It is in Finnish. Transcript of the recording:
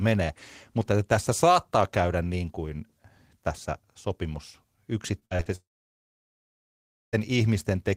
menee, mutta että tässä saattaa käydä niin kuin tässä sopimus yksittäisessä, ihmisten